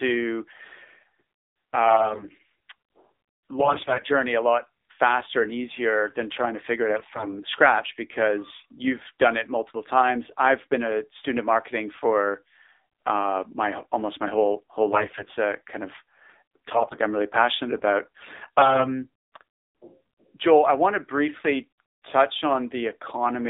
to um, launch that journey a lot faster and easier than trying to figure it out from scratch because you've done it multiple times. I've been a student of marketing for uh, my almost my whole whole life. It's a kind of topic I'm really passionate about. Um, Joel, I want to briefly touch on the economy.